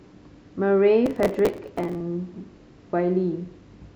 Murray Frederick and Wylie